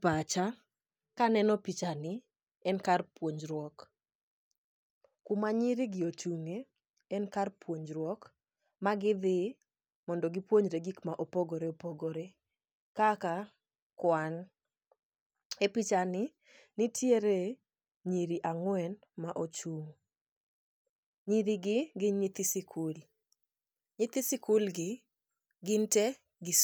pacha kaneno pichani en kar puonjruok. Kuma nyirigi ochung'ye en kar puonjruok ,ma gidhi mondo gipuonjre gik ma opogore opogore kaka kwan. E pichani nitiere nyiri ang'wen ma ochung'. Nyirigi gin nyithi sikul. Nyithi sikulgi, gin te